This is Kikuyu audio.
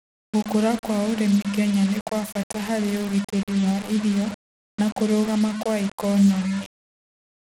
Gũkũra kwa ũrĩmi Kenya nĩ-kwabata harĩ ũgiteri wa irio na kũrũgama kwa ikonomĩ